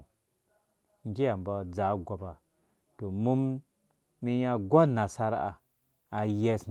ngge her umbɔ adzaa agoupa tɔ umum mi inya agou anarsara ha ayesum